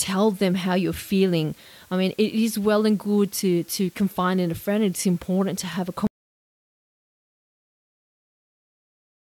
tell them how you're feeling. I mean, it is well and good to to confine in a friend. It's important to have a